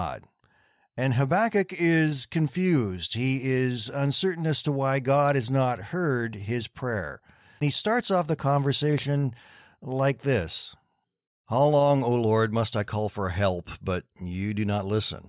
God. And Habakkuk is confused. He is uncertain as to why God has not heard his prayer. He starts off the conversation like this How long, O Lord, must I call for help, but you do not listen?